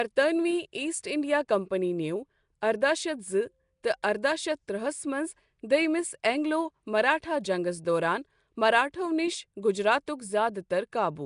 برطانوی East India Company نیو ارداہ شیتھ زٕتہِ ارداہ شیتھ ترٛہَس منٛز دیمِس اینگلو مراٹھا جنگس دوران مراٹھو نِش گجراتُک زیادٕ تر قابووٗ۔